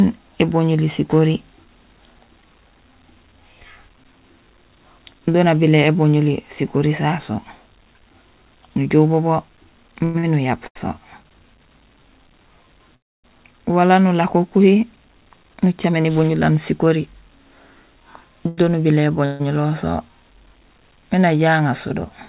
éboñuli sikori, do nabilé éboñuli sikori sasu, nujoow bubo miin uyab so wala nulako kuhi nucaméén éboñul aan sikori, doon nuñumé éboñulool so miin ajaŋaar so do